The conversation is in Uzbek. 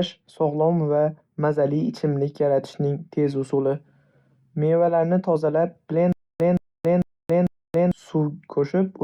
sog‘lom va mazali ichimlik yaratishning tez usuli. Mevalarni tozalab, blenderga suv qo‘shib,